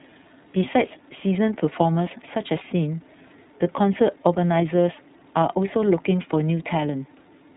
besides seasoned performers such as Sin the concert organisers are also looking for new talent